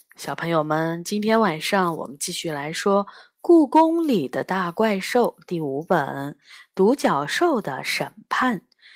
小朋友们，今天晚上我们继续来说《故宫里的大怪兽》第五本《独角兽的审判》